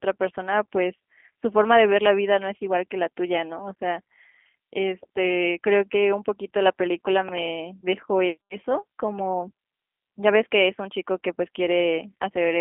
otra persona, pues su forma de ver la vida no es igual que la tuya, ¿no? O sea, este, creo que un poquito la película me dejó e- eso, como ya ves que es un chico que pues quiere hacer